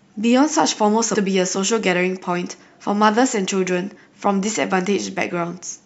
beyond such formal support to be a social gathering point for mothers and children from disadvantaged backgrounds